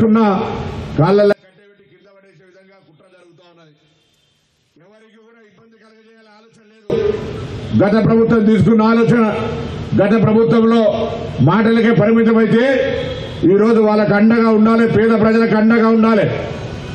తీసుకున్నా కాళ్ళల్లో కట్టబెట్టి కింద పడేసే విధంగా కుట్ర జరుగుతూ ఉన్నది ఎవరికి కూడా ఇబ్బంది కలగజేయాల ఆలోచన లేదు గత ప్రభుత్వం తీసుకున్న ఆలోచన గత ప్రభుత్వంలో మాటలకే పరిమితమైతే ఈరోజు వాళ్ళకు అండగా ఉండాలి పేద ప్రజలకు అండగా ఉండాలి